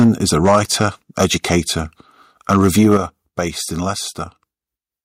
is a writer educator, and reviewer based in Leicester.